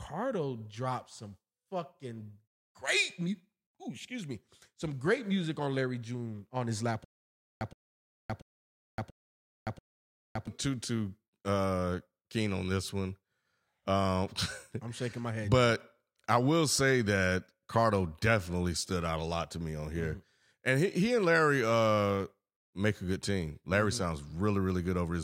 Cardo dropped some fucking great music ooh, excuse me, some great music on Larry June on his lap too too uh keen on this one. Um, I'm shaking my head, but I will say that Cardo definitely stood out a lot to me on here, mm-hmm. and he, he, and Larry uh make a good team. Larry mm-hmm. sounds really really good over his